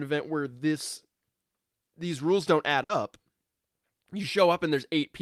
event where this these rules don't add up, you show up and there's eight